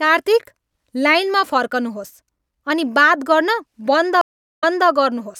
कार्तिक! लाइनमा फर्कनुहोस् अनि बात गर्न बन्द गर्नुहोस्।